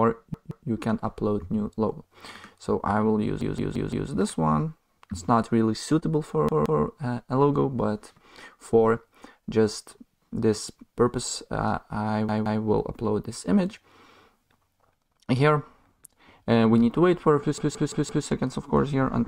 you can upload new logo so I will use this one it's not really suitable for uh, a logo but for just this purpose uh, I will upload this image here uh, we need to wait for a few seconds of course here